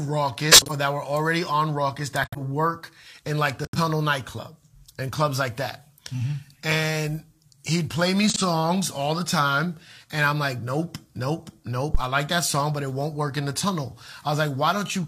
Rawkus or that were already on Rawkus that could work in like the Tunnel nightclub and clubs like that. Mm-hmm. And he'd play me songs all the time, and I'm like, nope, nope, nope. I like that song, but it won't work in the tunnel. I was like, why don't you